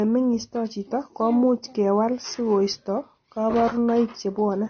meng'isto chito komuch kewal sikoisto kabarunoik chebwoni